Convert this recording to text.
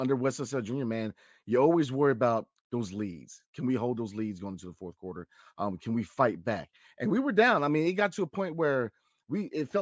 under Wes Unseld Jr., man, you always worry about those leads. Can we hold those leads going into the fourth quarter? Um, can we fight back? And we were down. I mean, it got to a point where we it felt